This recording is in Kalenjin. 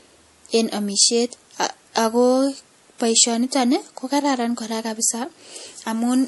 eb omishet, ako boisioniton kokararan koraa kabisa amun